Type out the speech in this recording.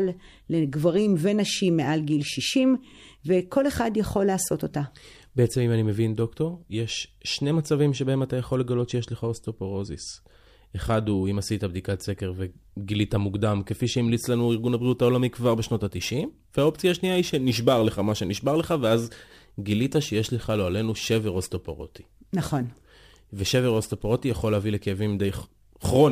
לגברים ונשים מעל גיל 60, וכל אחד יכול לעשות אותה. בעצם, אם אני מבין, דוקטור, יש שני מצבים שבהם אתה יכול לגלות שיש לך אוסטופורוזיס. אחד הוא אם עשית בדיקת סקר וגילית מוקדם, כפי שהמליץ לנו ארגון הבריאות העולמי כבר בשנות ה-90, והאופציה השנייה היא שנשבר לך מה שנשבר לך, ואז גילית שיש לך, לא עלינו, שבר אוסטופורוטי. נכון. ושבר אוסטופורוטי יכול להביא לכאבים די כרונים,